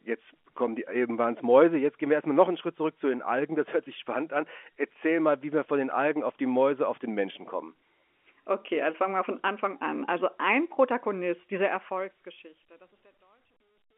jetzt kommen die, eben waren es Mäuse, jetzt gehen wir erstmal noch einen Schritt zurück zu den Algen, das hört sich spannend an. Erzähl mal, wie wir von den Algen auf die Mäuse, auf den Menschen kommen. Okay, also fangen wir von Anfang an. Also ein Protagonist dieser Erfolgsgeschichte, das ist der deutsche Biochemiker